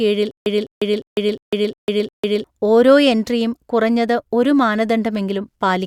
കീഴിൽ ഓരോ എൻട്രിയും കുറഞ്ഞത് ഒരു മാനദണ്ഡമെങ്കിലും പാലിക്കണം.